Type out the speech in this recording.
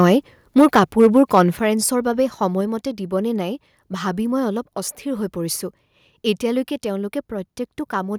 সেৱাই মোৰ কাপোৰবোৰ কনফাৰেঞ্চৰ বাবে সময়মতে দিব নে নাই ভাবি মই অলপ অস্থিৰ হৈ পৰিছোঁ। এতিয়ালৈকে তেওঁলোকে প্ৰত্যেকটো কামতেই